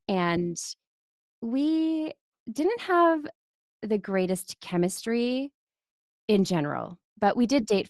And we didn't have the greatest chemistry in general. But we did date